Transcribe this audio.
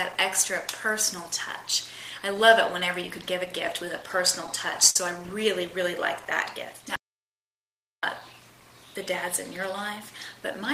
that extra personal touch. I love it whenever you could give a gift with a personal touch, so I really, really like that gift. Now, about the dads in your life, but my